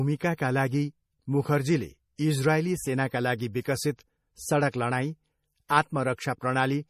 भूमिकाका लागि, मुखर्जीले इजरायली सेनाका लागि विकसित सडक लडाइँ, आत्मरक्षा प्रणाली